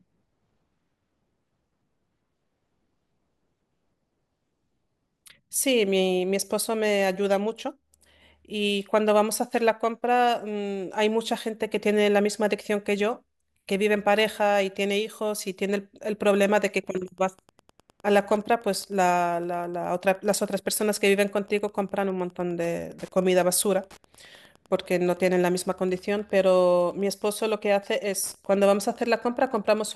Sí, mi, mi esposo me ayuda mucho y cuando vamos a hacer la compra, mm, hay mucha gente que tiene la misma adicción que yo, que vive en pareja y tiene hijos y tiene el, el problema de que cuando vas a la compra, pues la, la- la otra- las otras personas que viven contigo compran un montón de, de comida basura porque no tienen la misma condición, pero mi esposo lo que hace es, cuando vamos a hacer la compra, compramos